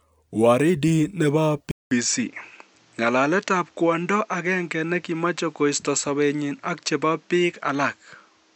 Waridi nebo BBC: Ng'alaletab kwondo agenge ne kimoche koisto sobenyin ak chebo biik alak.